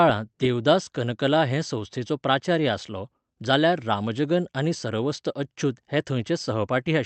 काळांत देवदास कनकला हे संस्थेचो प्राचार्य आसलो, जाल्यार रामजगन आनी सरवस्त अच्युथ हे थंयचे सहपाठी